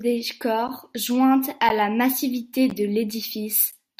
décor jointe à la massivité de l'édifice